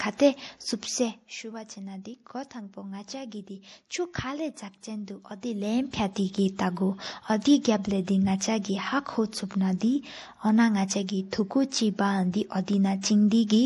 སུ་བ་ཅ་ན་དི་གོ་ཐང་པོ་ནག་ཆ་གི་དི། ཆུ་ཁ་ལ་བྱག་ཆེན་འདུ་ཨོ་དི་ལམ་ཕྱ་སྟེ་སྟ་གུ། ཨོ་དེ་གི་གབ་ལེ་བག་ཆ་གི་ཧག་ཀོ་ཕྱུབས་ན་དི། ཨོ་ན་ནག་ཆ་གི་ཐུགས་གཅིག་བཀ་ཧོན་དི།